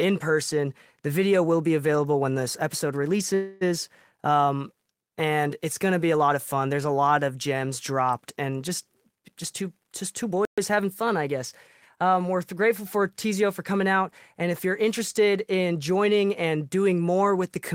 in person. The video will be available when this episode releases. Um, and it's going to be a lot of fun. There's a lot of gems dropped, and just just two just two boys having fun, I guess. Um, we're grateful for Teezio for coming out. And if you're interested in joining and doing more with the